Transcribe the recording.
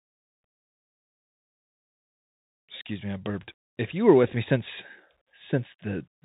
excuse me, I burped. If you were with me since since the